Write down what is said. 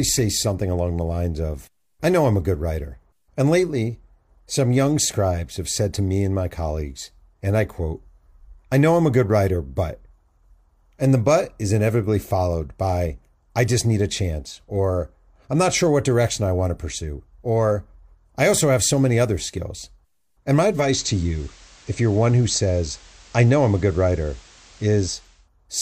say something along the lines of, I know I'm a good writer. And lately, some young scribes have said to me and my colleagues, and I quote, I know I'm a good writer, but. And the but is inevitably followed by, I just need a chance, or I'm not sure what direction I want to pursue, or I also have so many other skills. And my advice to you, if you're one who says, I know I'm a good writer, is